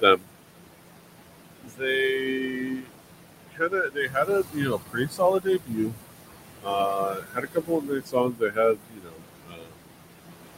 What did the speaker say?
them. They kind of they had a you know pretty solid debut. Uh, had a couple of nice songs. They had you know, um,